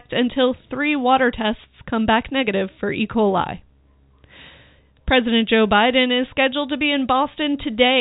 until three water tests come back negative for E. coli. President Joe Biden is scheduled to be in Boston today